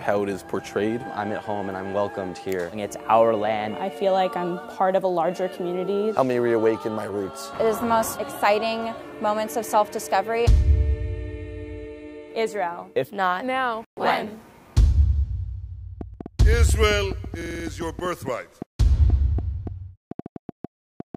how it is portrayed. I'm at home and I'm welcomed here. It's our land. I feel like I'm part of a larger community. Help me reawaken my roots. It is the most exciting moments of self-discovery. Israel. If not now, when? Israel is your birthright.